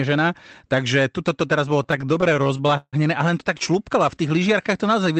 zasnežená. Takže toto to teraz bolo tak dobre rozblahnené a len to tak člúpkala. V tých lyžiarkách to naozaj